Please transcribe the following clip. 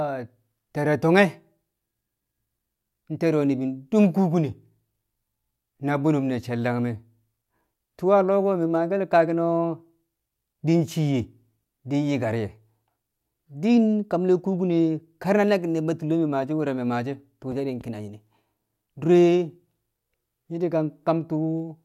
te̱re̱ To̱nge̱ nte̱re̱ ni̱bi̱ dum kubine na bṵnṵm ne̱ she̱l dagme̱ tṵṵ lo̱o̱ ko̱ mi̱ maake̱l kaaki̱no̱ di̱ cii nye̱ di̱ nyi̱kar nye̱ din kam ne̱ kubine kar naki̱n ne̱ Batile mi̱ maashi̱ e̱ na wṵr re̱ mi̱ maashi̱ e̱ tṵṵ di̱ kina nyine dure nyi̱ di̱ kam kam tṵṵ